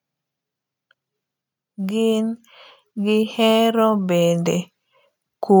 Gin gihero bende